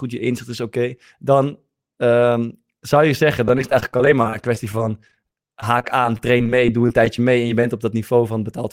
goed, je inzicht is oké, dan ehm, zou je zeggen, dan is het eigenlijk alleen maar een kwestie van haak aan, train mee, doe een tijdje mee en je bent op dat niveau van betaald